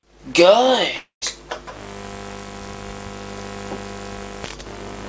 Guys!